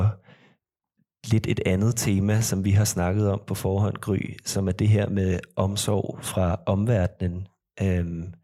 lidt et andet tema, som vi har snakket om på forhånd, Gry, som er det her med omsorg fra omverdenen. Øhm,